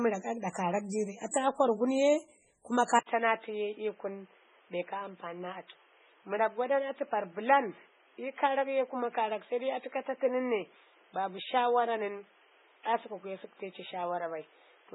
mərrak aakkɗa karrak jure atu aa kwarr dunge kuma ka taa naa atuye ii kun bee ka ampani naa atu. mərrak gwada nu atu parr bəlan ii karrakye atu karr ale sai dai kataa tu nən ne babu sha wara nən aa sukwa kuya bukteci shaw ara bai to